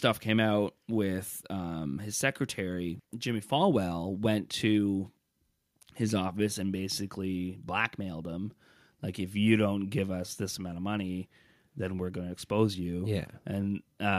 stuff came out with um, his secretary, Jimmy Falwell went to his office and basically blackmailed him. Like, if you don't give us this amount of money, then we're going to expose you. Yeah. And